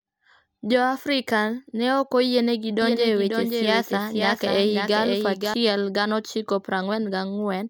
Jo-Afrika ne ok oyienegi donjo e weche siasa nyaka e higa 1944,